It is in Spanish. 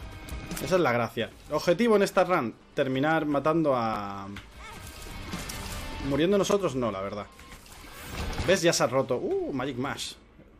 Esa es la gracia. Objetivo en esta run, terminar matando a... Muriendo nosotros no, la verdad. ¿Ves? Ya se ha roto. ¡Uh! Magic Mash.